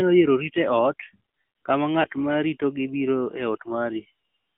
Inyalo yiero rit e ot, kama ng�at ma ritogi biro e ot mari.